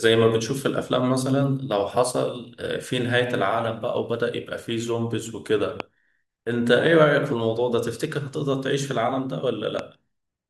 زي ما بنشوف في الأفلام مثلا لو حصل آه، في نهاية العالم بقى وبدأ يبقى فيه زومبيز وكده أنت إيه رأيك في الموضوع ده تفتكر هتقدر تعيش في العالم ده ولا لأ؟